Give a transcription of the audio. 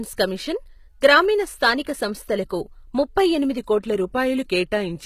Commission, గ్రామీణ స్థానిక సంస్థలకు ముప్పై ఎనిమిది కోట్ల రూపాయలు కేటాయించింది.